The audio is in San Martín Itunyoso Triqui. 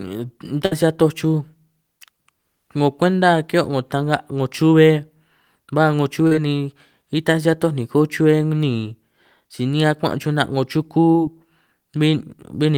nitaj si atoj chuj, 'ngo kwenta ki'hiô' 'ngo ta'nga 'ngo chuhue ba 'ngo chuhue ni nitaj si atoj nìko chuhue niìn, si ni'hiaj akuan' chuj 'na' 'ngo chuku bin bin